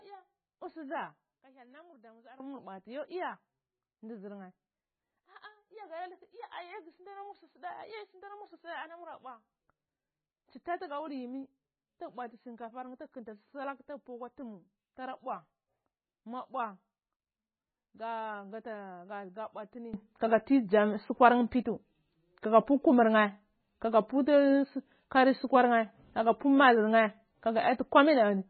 usu dza ka hyel namur damu dza mur pwati yo iya ndr zirnhe ah ah iya asina ma gu son ta lamur ursoda ya a cita dugu tara bwamabwa gagata bwatini dugu tara bwama bwa ga ga ta ga bwatini kaga tr jam sukwar nheh mpitu kugu pwa kumar nheh kaga pwu karir sukwar nheh kaga pu malueneh aga yati komai ɗza